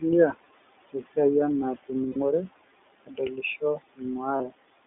cilia esiai anaa tening'ore, adolisho, aing'uaya